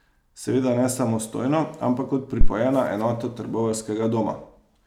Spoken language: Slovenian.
Seveda ne samostojno, ampak kot pripojena enota trboveljskega doma.